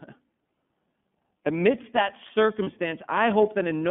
amidst that circumstance, I hope that in no